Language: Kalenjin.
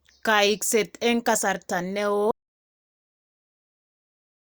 Kaikset eng' kasarta neo